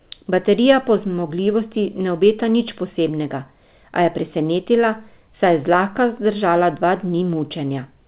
Baterija po zmogljivosti ne obeta nič posebnega, a je presenetila, saj je zlahka zdržala dva dni mučenja.